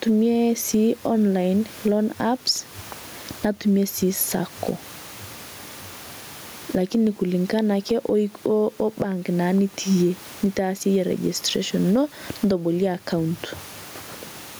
naitumie sii online loan apps neitumie sii sacco [cs, lakini kulingana ake obank naa nitii iyee nitaasie enye registration enoo nitoboolie account.